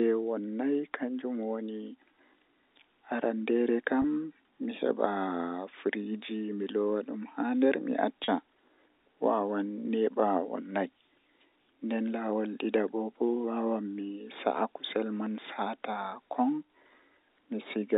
flawa alanya dum alanyadum seito dum moddi tekki sei amabba dum haa nder fande malla hunde feere jei wulnata a acca dum jei wakkati sedda to wuli ni uppan be hore mum